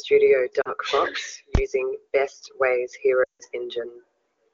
studio Dark Fox, using Best Way's Heroes engine.